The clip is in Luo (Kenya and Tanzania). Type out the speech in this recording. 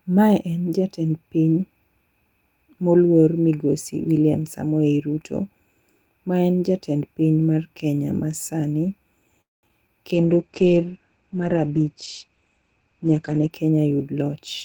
Mae en jatend piny moluor migosi Wiliam Samoei Ruto, ma en jatend piny mar kenya ma sani kendo ker mar abich nyaka ne kenya yud loch.